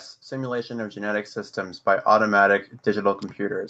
Simulation of genetic systems by automatic digital computers.